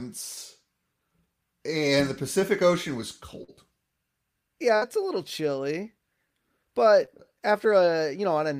once, and the Pacific Ocean was cold. Yeah, it's a little chilly, but after a you know on a